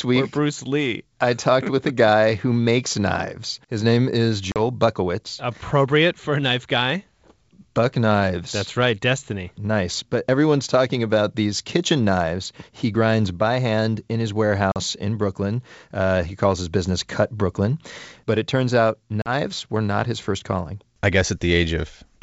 week. Or Bruce Lee. I talked with a guy who makes knives. His name is Joel Bukiewicz. Appropriate for a knife guy. Buck knives. That's right, Destiny. Nice. But everyone's talking about these kitchen knives he grinds by hand in his warehouse in Brooklyn. Uh, he calls his business Cut Brooklyn. But it turns out knives were not his first calling. I guess at the age of